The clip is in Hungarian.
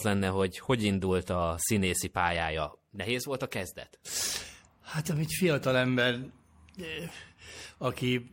lenne, hogy hogy indult a színészi pályája? Nehéz volt a kezdet? Hát, amit fiatal ember, eh, aki